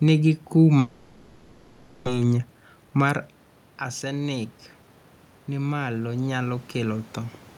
ni gi kuma rang'iny mar arsenik ni malo nyalo kelo tho.